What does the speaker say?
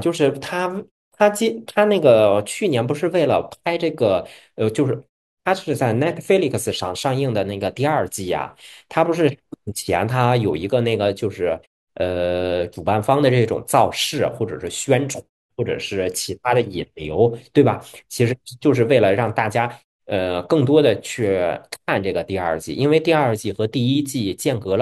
就是他他今他那个去年不是为了拍这个，呃，就是他是在 Netflix 上上映的那个第二季呀、他不是以前他有一个那个就是呃主办方的这种造势或者是宣传或者是其他的引流，对吧？其实就是为了让大家呃更多的去看这个第二季，因为第二季和第一季间隔